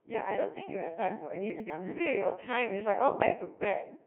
ya I don't think you have time for anything I'm looking at your time it's like all back to back